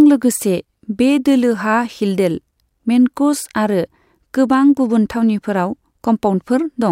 लोगोसे, बे दोलोहा हिल्डेल, मेनक'स आरो गोबां गुबुन थावनिफोराव कम्पाउन्दफोर दं।